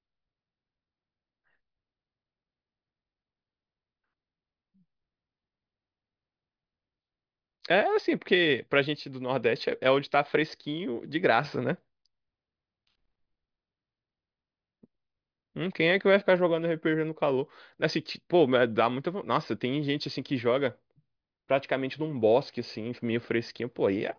É assim, porque pra gente do Nordeste é é onde tá fresquinho de graça, né? Hum, quem é que vai ficar jogando RPG no calor? Assim, ti- pô, mas dá muita. von- Nossa, tem gente assim que joga praticamente num bosque, assim, meio fresquinho. Pô, aí é